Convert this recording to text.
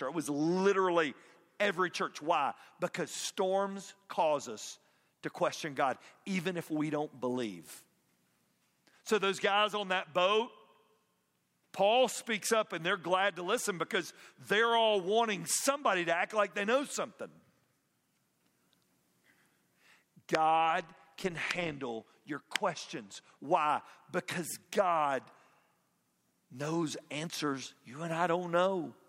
Star, it was literally every church. Why? Because storms cause us to question God, even if we don't believe. So, those guys on that boat, Paul speaks up and they're glad to listen because they're all wanting somebody to act like they know something. God can handle your questions. Why? Because God knows answers you and I don't know.